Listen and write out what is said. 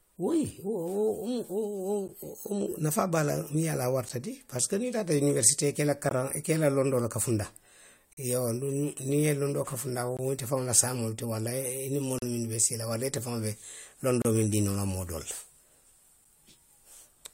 Uwiyi, wo, wo, wo, wo nafaa be a la le miŋ ye a loŋ a warata de parisiko niŋ i taata uniwerisitee i ka i la karaŋo, i ka i la londoo le kafundaŋ. iyoo duŋ niŋ i ye londoo kafudaŋ wo mu ite faŋo la saamoo, le ti walla i niŋ moolu minnu be sii la walla i te faŋo be londoo miŋ dii noo la moo doolu la. ŋ. ň